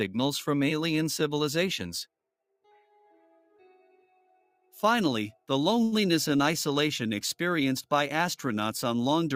signals from alien civilizations. Finally, the loneliness and isolation experienced by astronauts on long